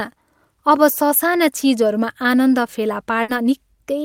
अब ससाना चिजहरूमा आनन्द फेला पार्न निकै